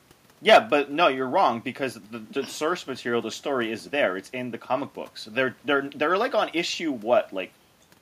yeah, but no, you're wrong because the, the, source material, the story is there. It's in the comic books. They're they're they're like on issue what like.